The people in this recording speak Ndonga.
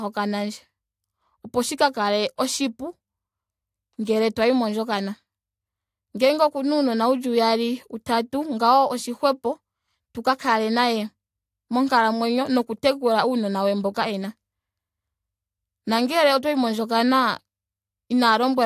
hokanandje. Opo shi ka kale oshipu ngele twayi mondjokana. Ngele okuna uunona wuli iyali. utatu ngawo oshihwepo. tu ka kale naye monkalamwenyo noku tekula uunona we mboka ena. Nongele otwayi mondjokana inaa lombwela